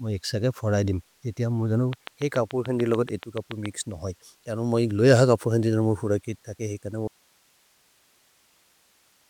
मै एक्स के फुरै दिम्, ते तिअ मोर् जनो है कपुर् हिन्दि लगत्, एतु कपुर् मिक्स् नहि। तनो मै लोय ह कपुर् हिन्दि जनो मोर् फुरै, कित्तके है कर्ने